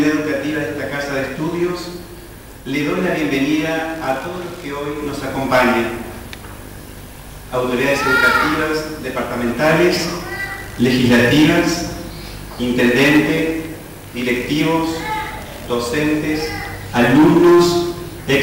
educativa de esta Casa de Estudios, le doy la bienvenida a todos los que hoy nos acompañan. Autoridades educativas, departamentales, legislativas, intendente, directivos, docentes, alumnos,